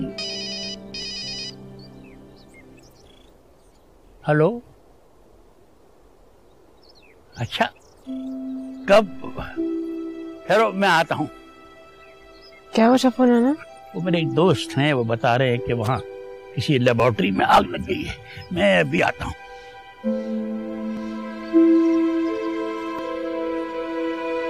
Hello हम्म। अच्छा कब खेरो मैं आता हूँ क्या वो शफो नाना वो मेरे एक दोस्त हैं वो बता रहे हैं कि वहाँ किसी लेबोरेटरी में आग लग गई है मैं अभी आता हूँ